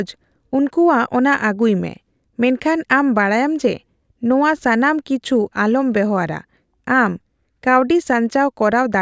ᱩᱱᱠᱩᱭᱟᱜ ᱚᱱᱟ ᱟᱜᱩᱭ ᱢᱮ, ᱢᱮᱱᱠᱷᱟᱱ ᱟᱢ ᱵᱟᱰᱟᱭᱟᱢ ᱡᱮ ᱱᱚᱣᱟ ᱥᱟᱱᱟᱢ ᱠᱤᱪᱷᱩᱟᱞᱚᱢ ᱵᱮᱣᱦᱟᱨᱼᱟ, ᱟᱢ ᱠᱟᱹᱣᱰᱤ ᱥᱟᱧᱪᱟᱣ ᱠᱚᱨᱟᱣ